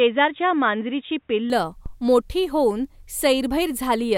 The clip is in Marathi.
शेजारच्या मांजरीची पिल्लं मोठी होऊन सैरभैर झालीयत